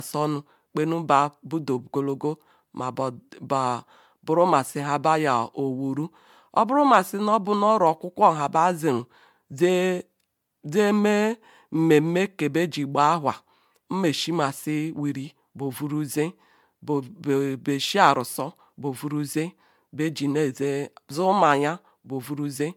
onu kpenuba budu ogologo obaru maji nla bo gweru oburo oro okwokwo nabazeru zeme nmenme ke be cheba awh nme shie kwasiren wiri bovvuru zee, bza shie arusor borvuru zee bze zumaya borkwu